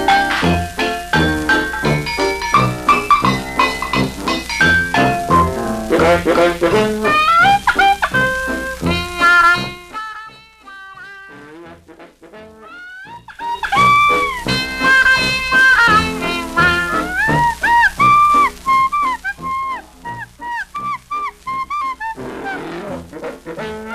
Thank you.